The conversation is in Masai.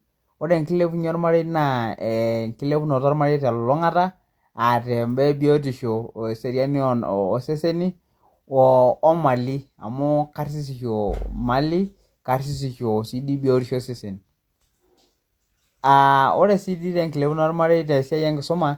ore enkilepunye ormarei naa enkilepunyete ormarei te lulungata, aa te imbaa ebiotisho oaa eseriani oseseni, omali amuu nkaririsho malii, nkaririsho sii ninye ebiotisho osesen, ore sii te nkilepunoto ormarei te siai enkisuma